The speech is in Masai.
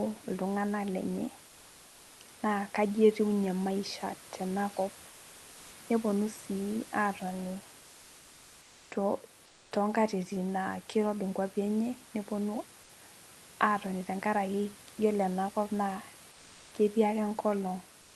iltung'anak lenye naa kaji etiu inye maisha tenakop neponu sii atoni too tonkatitin naa kirobi nkuapi enye neponu atoni tenkarake yiolo enakop naa ketii ake enkolong